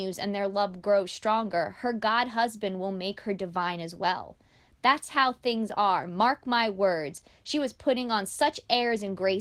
and their love grows stronger, her God husband will make her divine as well. That's how things are. Mark my words. She was putting on such airs and